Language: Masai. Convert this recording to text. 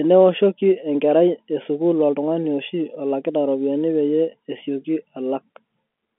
tenewoshoki enkerai esukuul oltungani oshi olakita ropiyani peyie esioki alak